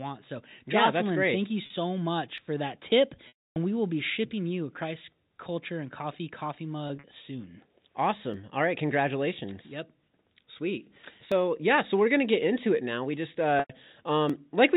want. So, yeah, Jocelyn, thank you so much for that tip, and we will be shipping you a Christ Culture and Coffee coffee mug soon. Awesome. All right, congratulations. Yep. Sweet. So yeah, so we're gonna get into it now. We just, uh, um, like